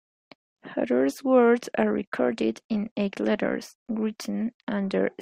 Hutter's words are recorded in eight letters, written under